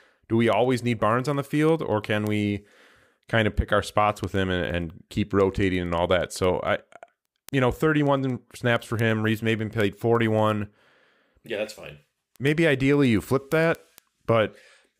do we always need Barnes on the field or can we kind of pick our spots with him and, and keep rotating and all that? So I, you know, 31 snaps for him. Reeves maybe played 41. Yeah, that's fine. Maybe ideally you flip that, but